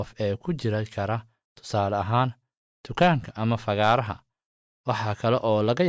qof ee ku jira kara tusaale ahaan dukaanka ama fagaaraha waxaa kale oo laga